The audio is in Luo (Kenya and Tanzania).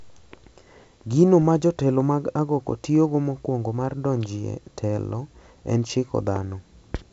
Gino ma jotelo mag agoko tiyogo mokwongo mar dong` e telo en chiko dhano.